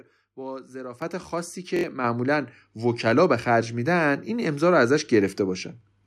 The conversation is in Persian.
با ظرافت خاصی که معمولا وکلا به خرج میدن این امضا رو ازش گرفته باشن